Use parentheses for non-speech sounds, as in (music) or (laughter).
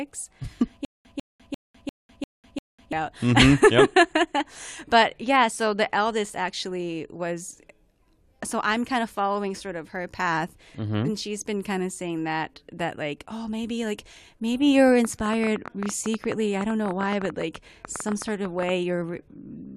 six. (laughs) you out. Mm-hmm. Yep. (laughs) but yeah, so the eldest actually was. So I'm kind of following sort of her path, mm-hmm. and she's been kind of saying that that like, oh, maybe like maybe you're inspired secretly. I don't know why, but like some sort of way you're re-